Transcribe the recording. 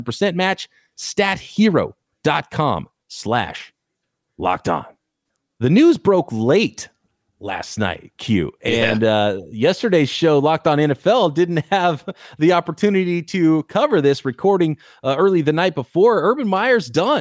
match. Stathero.com slash locked on. The news broke late last night, Q. Yeah. And uh, yesterday's show, Locked On NFL, didn't have the opportunity to cover this recording uh, early the night before. Urban Meyer's done.